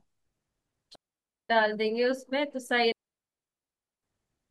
डाल देंगे उसमें तो सही